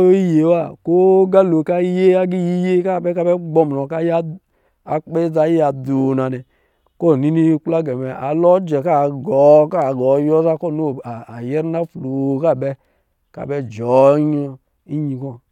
iyee wa ko agā ka ye agā yiyee ka bɛ ka bɛ gbɔ munɔ kɔ̄ a yiya dzoo akpɛ yi ya dzoo na nnɛ kɔ̄ nini kplagɛmɛ a loo jɛ la gɔ ka gɔ yiwɔ za kɔ̄ nini a yɛrina floo ka bɛ ka bɛ jɔɔ ayi-nyi kɔ̄